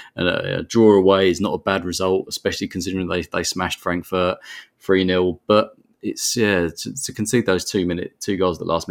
a, a draw away is not a bad result, especially considering they, they smashed Frankfurt 3 0. But it's yeah to, to, concede those two minute two goals at the last